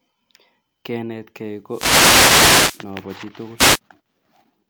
kenetkei ko imanda nopo chitukul